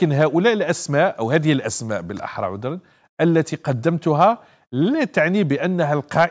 هؤلاء الأسماء أو هذه الأسماء بالأحرى عذرا التي قدمتها لا تعني بأنها القائمة